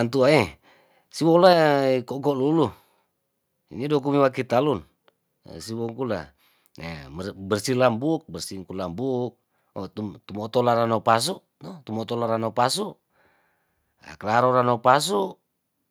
orangtuae wilolai koko'lulu ini dokuwe waketalun ahh siwongkula nea bersih lambuk bersih ingku lambuk otumotola damo pasuk tumotola rano pasuk aa klaro rano pasuk